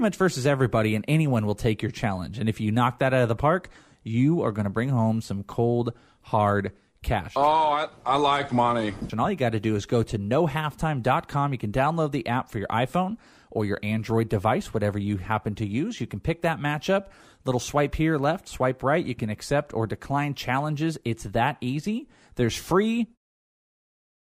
much versus everybody, and anyone will take your challenge. And if you knock that out of the park, you are going to bring home some cold, hard cash. Oh, I, I like money. And all you got to do is go to nohalftime.com. You can download the app for your iPhone or your Android device, whatever you happen to use. You can pick that matchup. Little swipe here, left, swipe right. You can accept or decline challenges. It's that easy. There's free, there's money challenges.